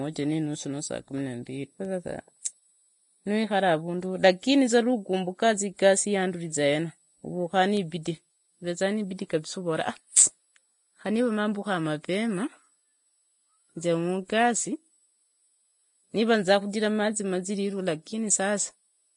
moja ninasi noo saa kumi na mbili nawikhara arundu lakini lawikhara arundu igasi yeyo yanduriza hena, urukhaza nibidi uvezaa nibidii, maa uvora khari niva mambukha mapema nziu mugali niva nza khudira mumuzi maziriru lakini sasa.